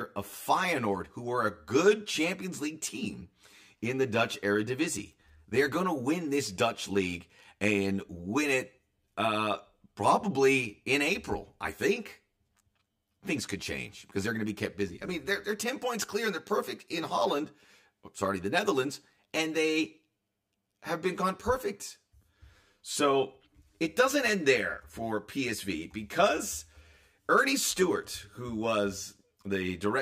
of Feyenoord, who are a good Champions League team in the Dutch Eredivisie. They are going to win this Dutch league and win it uh, probably in April, I think. Things could change because they're going to be kept busy. I mean, they're, they're 10 points clear and they're perfect in Holland sorry, the Netherlands, and they have been gone perfect. So it doesn't end there for PSV because Earnie Stewart, who was the direct